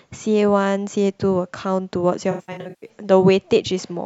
c_a one c_a two will count towards your final grade the weightage is